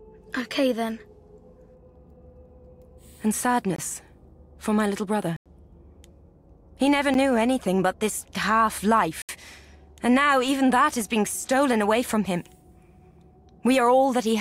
Okay, then. And sadness for my little brother. He never knew anything but this half-life, and now even that is being stolen away from him. We are all that he